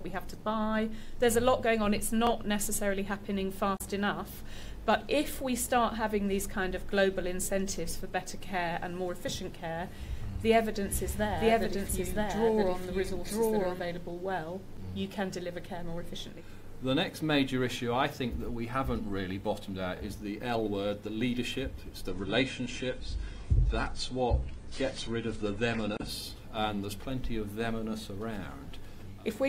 we have to buy. There's a lot going on. It's not necessarily happening fast enough. But if we start having these kind of global incentives for better care and more efficient care, the evidence is there that if you draw on the resources that are available well, you mm. can deliver care more efficiently. The next major issue I think that we haven't really bottomed out is the L word, the leadership, it's the relationships. That's what gets rid of the them and us, and there's plenty of them and us around. If we're